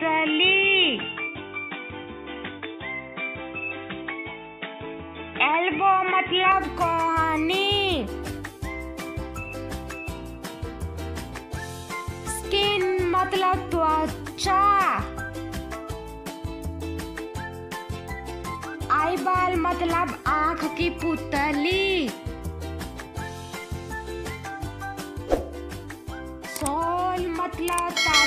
पसली एल्बो मतलब कोहनी स्किन मतलब त्वचा बाल मतलब आंख की पुतली सोल मतलब